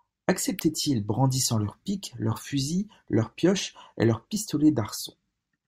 Acceptaient-ils, brandissant leurs piques, leurs fusils, leurs pioches et leurs pistolets d'arçon.